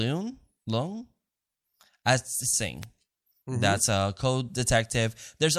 Loon Long as Steven Sing. Mm-hmm. That's a code detective. There's